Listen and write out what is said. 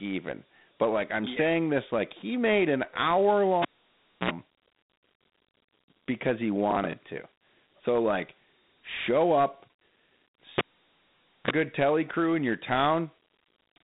even. But like I'm yeah. saying this, like he made an hour long film because he wanted to. So like show up, see good telly crew in your town,